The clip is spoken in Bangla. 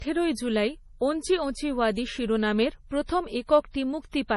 আঠারোই জুলাই ওঞ্চি ওঁচি ওয়াদি শিরোনামের প্রথম এককটি মুক্তি পায়।